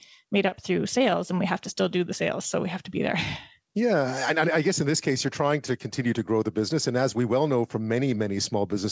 made up through sales and we have to still do the sales. So we have to be there. Yeah, and I guess in this case, you're trying to continue to grow the business. And as we well know from many, many small business